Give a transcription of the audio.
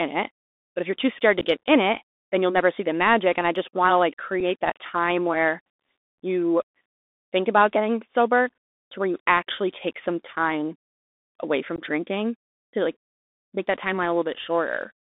in it. But if you're too scared to get in it, then you'll never see the magic. And I just want to like create that time where you think about getting sober to where you actually take some time away from drinking to like make that timeline a little bit shorter